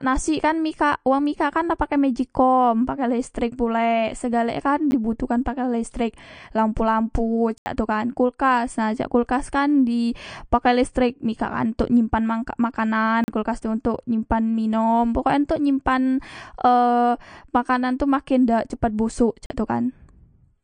nasi kan mikak wang mikak kan pake mejikom pake lestrek pulek segalek e kan dibutuhkan pake lestrek lampu lampu cak tu kan kulkas nah cak kulkas kan di pakek lestrek mikak kan ntok nyimpan mak makanan kolkas tu ontok nyimpan minom pokok e ntok nyimpan e makanan tu makin dak cepat busuk cak tu kan